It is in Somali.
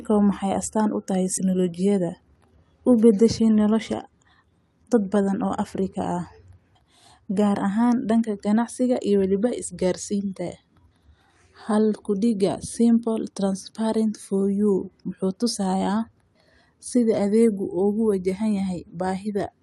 u maxay astaan u tahay taknolojiheda u beddesho nolosha dad badan oo Afrika ah? Gaar ahaan dhanka ganacsiga iyo weliba isgaarsiinta. Hal ku dhiga simple transparent for you wuxuu tusaaya sida adeeggu oogu wajahanyahay baahida